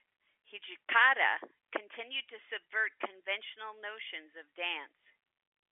Hijikata continued to subvert conventional notions of dance.